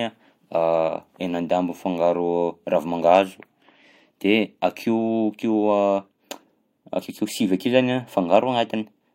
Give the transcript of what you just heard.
a henan-dambo afangaro ravi-mangahazo, de akeokeo akeokeo sivy akeo zany a fangaro agnatiny.